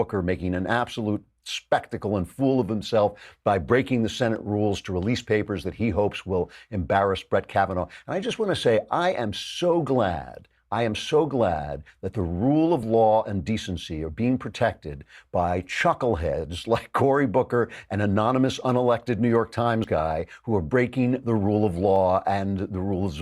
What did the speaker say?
Booker making an absolute spectacle and fool of himself by breaking the Senate rules to release papers that he hopes will embarrass Brett Kavanaugh. And I just want to say, I am so glad. I am so glad that the rule of law and decency are being protected by chuckleheads like Cory Booker, an anonymous unelected New York Times guy, who are breaking the rule of law and the rules